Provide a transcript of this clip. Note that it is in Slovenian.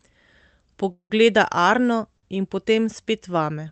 Pogleda Arno in potem spet vame.